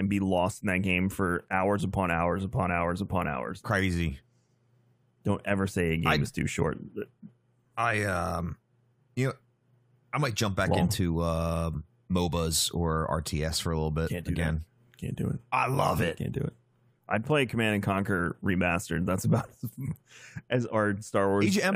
and be lost in that game for hours upon hours upon hours upon hours. Crazy. Don't ever say a game I, is too short. I um, you know, I might jump back Long. into um MOBAs or RTS for a little bit Can't do again. That. Can't do it. I love it. Can't do it. I'd play Command and Conquer remastered. That's about as our Star Wars Age